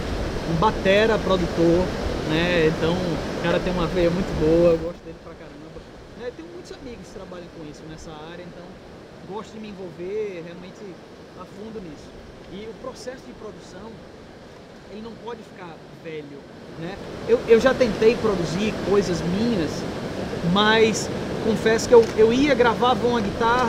um batera produtor, né? Então, o cara tem uma veia muito boa, eu gosto dele pra caramba. Né? Tenho muitos amigos que trabalham com isso, nessa área, então gosto de me envolver realmente a fundo nisso. E o processo de produção, ele não pode ficar velho, né? Eu, eu já tentei produzir coisas minhas, mas confesso que eu, eu ia, gravava uma guitarra,